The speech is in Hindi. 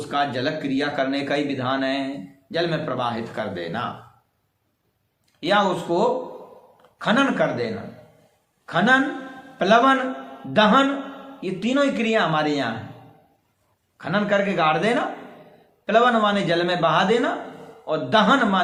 उसका जलक क्रिया करने का ही विधान है जल में प्रवाहित कर देना या उसको खनन कर देना खनन प्लवन दहन ये तीनों ही क्रिया हमारे यहां है खनन करके गाड़ देना प्लवन माने जल में बहा देना और दहन